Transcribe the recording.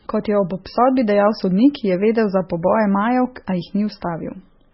Kot je ob obsodbi dejal sodnik, je vedel za poboje Majev, a jih ni ustavil.